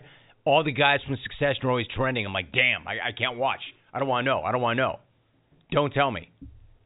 all the guys from Succession are always trending. I'm like, damn, I, I can't watch. I don't want to know. I don't want to know. Don't tell me.